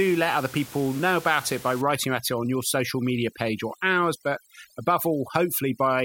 do let other people know about it by writing about it on your social media page or ours. But above all, hopefully by